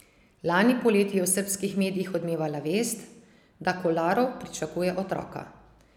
Lani poleti je v srbskih medijih odmevala vest, da Kolarov pričakuje otroka.